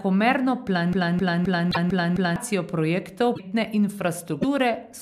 enakomerno planiranje realizacijo projektov prometne infrastrukture